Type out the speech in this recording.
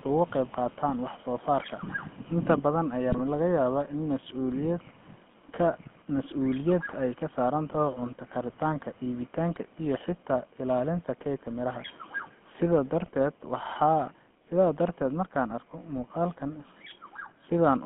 uga qeyb qaataan wax-soosaarka. Inta badan, ayaa laga yabaa in mas’uuliyad ay ka saaran taho cunto karitanka, iibitanka, iyo xitaa ilaalinta kaydka miraha. Sidaa darteed waxaa ,Sidaa darteed, markaan arko muuqaalkan sidan